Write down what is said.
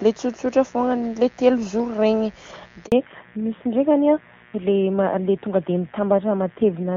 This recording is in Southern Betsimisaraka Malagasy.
le tsotsotra fogna le telo zoro regny. Dia misy ndrekany an le tonga dia mitambatra matevina